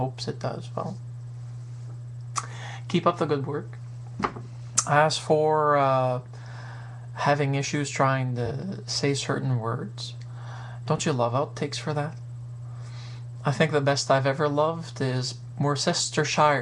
hopes it does, well, keep up the good work. As for uh, having issues trying to say certain words, don't you love outtakes for that? I think the best I've ever loved is Worcestershire.